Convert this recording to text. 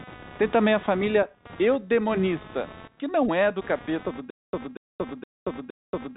Tem também a família eudemonista, que não é do capeta do